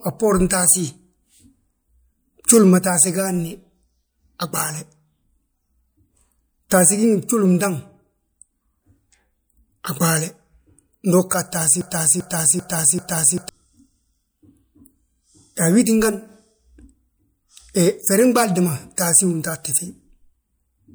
a bboorin taasí, bjúl ma taasí gaadni a ɓaale, taasí gí ngi bjuli mdaŋ a ɓaale. Ndu uu ggaadi taasí yaa wi tíngani? ferin ɓaaldi ma, taasí untaasti fí,